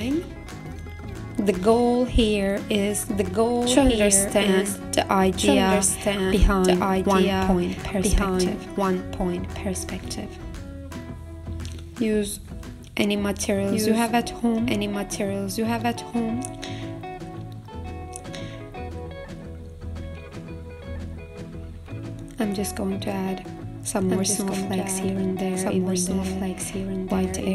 the goal here is to understand the idea behind one point perspective. Use any materials you have at home. I'm just going to add some more snowflakes here and there,